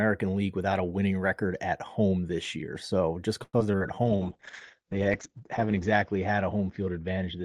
American League without a winning record at home this year. So just because they're at home they ex- haven't exactly had a home field advantage this